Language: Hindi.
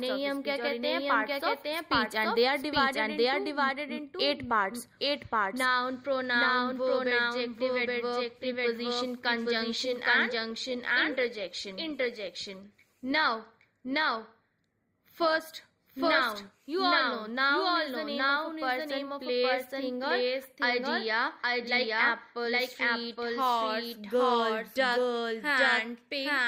of speech Or in ही हम क्या कहते हैं parts of speech and they are divided into eight parts noun pronoun verb adjective adverb preposition conjunction and interjection now first noun you all know noun is the name of a person place thing or idea like apple street horse girl duck hand pig